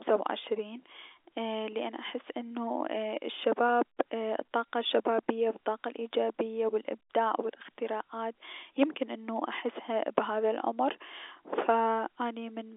و عشرين ايي- لأن انو الشباب الطاقة الشبابية و الطاقة الأيجابية و الأبداع و الأختراعات يمكن انو احسها بهذا العمر فأني من